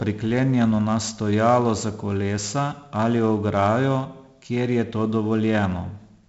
priklenjeno na stojalo za kolesa ali ograjo, kjer je to dovoljeno.